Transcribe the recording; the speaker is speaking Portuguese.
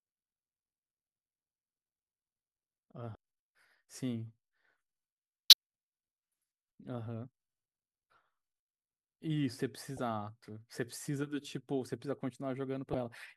Aham. Sim. Aham. Isso, você precisa, exato. Você precisa do tipo, você precisa continuar jogando pra tabela.